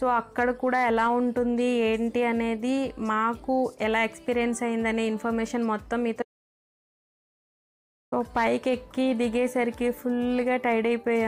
so అక్కడ కూడా ఎలా ఉంటుంది ఏంటి అనేది మాకు ఎలా ఎక్స్పీరియన్స్ అయిందనే ఇన్ఫర్మేషన్ మొత్తం మీతో సో పైకి ఎక్కి దిగేసరికి ఫుల్గా టైడ్ అయిపోయాము